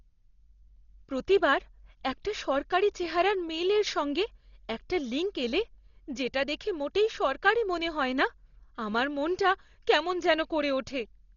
প্রতিবার একটা সরকারি চেহারার মেইলের সঙ্গে একটা লিঙ্ক এলে যেটা দেখে মোটেই সরকারি মনে হয় না, আমার মনটা কেমন যেন করে ওঠে!